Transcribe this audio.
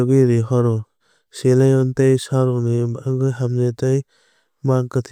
phuarwi rohor o. Sea lion tei sikoro rokbo hachwk tei mang kwthwi